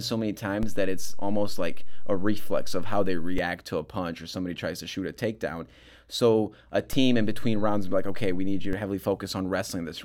so many times that it's almost like a reflex of how they react to a punch or somebody tries to shoot a takedown. So a team in between rounds be like, okay, we need you to heavily focus on wrestling this